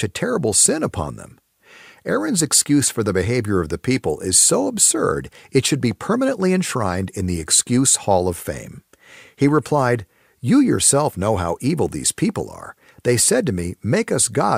a terrible sin upon them? Aaron's excuse for the behavior of the people is so absurd it should be permanently enshrined in the Excuse Hall of Fame. He replied, You yourself know how evil these people are. They said to me, Make us gods